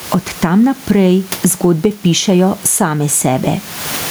Od tam naprej zgodbe pišejo same sebe.